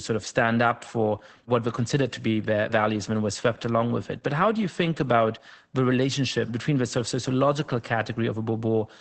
sort of stand up for what were considered to be their values and were swept along with it. But how do you think about the relationship between the sort of sociological category of a Bobo